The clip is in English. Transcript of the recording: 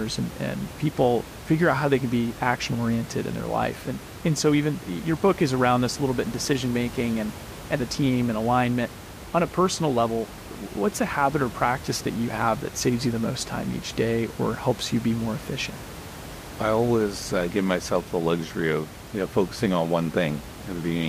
and, and people figure out how they can be action oriented in their life. And and so even your book is around this a little bit in decision making and and the team and alignment on a personal level, what's a habit or practice that you have that saves you the most time each day or helps you be more efficient? I always uh, give myself the luxury of you know focusing on one thing and being